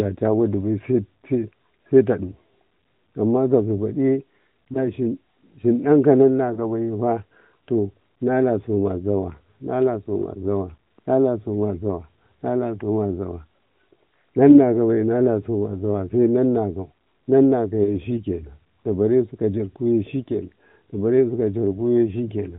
hankalasu nazusu sai natauna kaye amaka birbadaye hinda ko nannakabaiye nala soma zawa mala soma zawa nala soma zawa nala soma zawa sai nannakaye nannakaye shiken nabi resu charkuye shiken